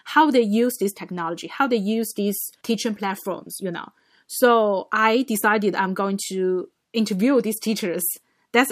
how they use this technology, how they use these teaching platforms, you know. So I decided I'm going to interview these teachers. That's